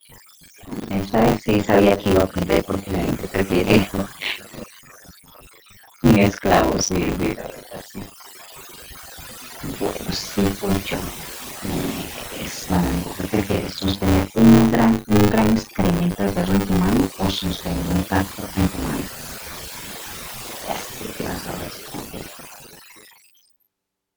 Esa vez sí sabía que iba a perder porque la gente prefiere un esclavo, sí, sí, la verdad, sí. Bueno, sigo yo. Eh, es- bueno, Nico, ¿qué prefieres? ¿Sostener una gran, un gran excremento de perro en tu mano o sostener un gato en tu mano? Ya sé que vas a responder.